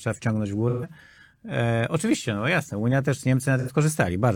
trzeba wciągnąć w górę. E, oczywiście, no jasne, Unia też Niemcy na skorzystali bardzo,